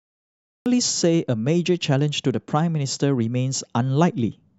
analysts say a major challenge to the Prime Minister remains unlikely